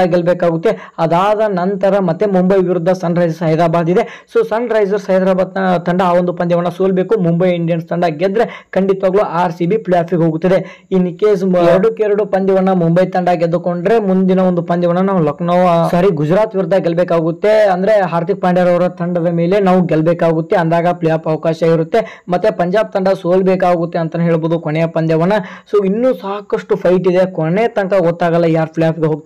ಗೆಲ್ಬೇಕಾಗುತ್ತೆ ಅದಾದ ನಂತರ ಮತ್ತೆ ಮುಂಬೈ ವಿರುದ್ಧ ಸನ್ ರೈಸರ್ಸ್ ಹೈದರಾಬಾದ್ ಇದೆ ಸೊ ಸನ್ ರೈಸರ್ಸ್ ಹೈದರಾಬಾದ್ ತಂಡ ಆ ಒಂದು ಪಂದ್ಯವನ್ನ ಸೋಲ್ಬೇಕು ಮುಂಬೈ ಇಂಡಿಯನ್ಸ್ ತಂಡ ಗೆದ್ರೆ ಖಂಡಿತವಾಗ್ಲೂ ಆರ್ ಸಿ ಬಿ ಪ್ಲೇಆಫಿಗೆ ಹೋಗುತ್ತದೆ ಇನ್ ಕೇಸ್ ಎರಡಕ್ಕೆರಡು ಪಂದ್ಯವನ್ನ ಮುಂಬೈ ತಂಡ ಗೆದ್ದುಕೊಂಡ್ರೆ ಮುಂದಿನ ಒಂದು ಪಂದ್ಯವನ್ನ ನಾವು ಲಕ್ನೋ ಸಾರಿ ಗುಜರಾತ್ ವಿರುದ್ಧ ಗೆಲ್ಬೇಕಾಗುತ್ತೆ ಅಂದ್ರೆ ಹಾರ್ದಿಕ್ ಅವರ ತಂಡದ ಮೇಲೆ ನಾವು ಗೆಲ್ಬೇಕಾಗುತ್ತೆ ಅಂದಾಗ ಪ್ಲೇ ಆಫ್ ಅವಕಾಶ ಇರುತ್ತೆ ಮತ್ತೆ ಪಂಜಾಬ್ ತಂಡ ಸೋಲ್ಬೇಕಾಗುತ್ತೆ ಅಂತ ಹೇಳ್ಬೋದು ಕೊನೆಯ ಪಂದ್ಯವನ್ನು ಸೊ ಇನ್ನೂ ಸಾಕಷ್ಟು ಫೈಟ್ ಇದೆ ಕೊನೆ ತನಕ ಗೊತ್ತಾಗಲ್ಲ ಯಾರು ಫ್ಲಾಪ್ಗೆ ಹೋಗ್ತಾರೆ